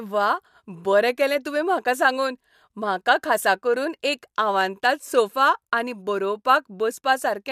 व्वा, बरें केलें तुवें म्हाका सांगून! म्हाका खासा करून एक आवांताद सोफा आनी बरोवपाक बसपासारकें